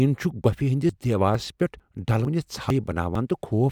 چُھ گوپھہِ ہندِس دیوارس پیٹھ ڈلونہ ژھایہ بناوان تہ خوف